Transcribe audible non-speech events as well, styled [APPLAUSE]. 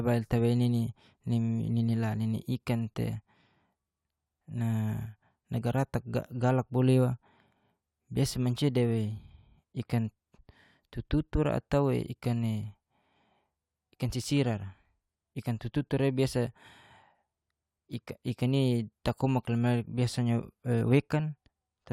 tabai ninila nini ikan tei [HESITATION] nagaratak galak bolewa bis mancia i'dawei ikan tutur atau ikan sisirara, ikan tuture biasa ikan nai takomakla nai biasanya wekantrus